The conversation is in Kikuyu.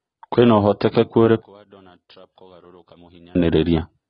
kwĩna ũhotekanu ũrĩku wa Donald trump kũgarũrũka mũhinyanĩrĩrĩa